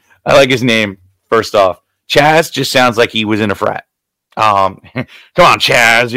I like his name first off. Chas just sounds like he was in a frat. Um, come on, Chas,